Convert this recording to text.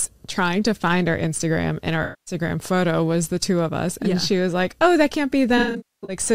trying to find our Instagram, and our Instagram photo was the two of us, and yeah. she was like, "Oh, that can't be them. They look like